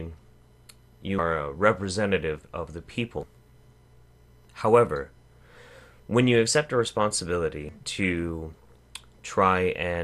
you are a representative of the people. However, when you accept a responsibility to try and